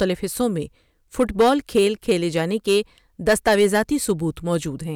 مختلف حصوں میں 'فٹ بال' کھیل کھیلے جانے کے دستاویزاتی ثبوت موجود ہیں۔